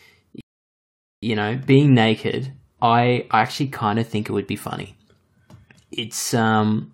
You know, being naked, I, I actually kind of think it would be funny. It's um,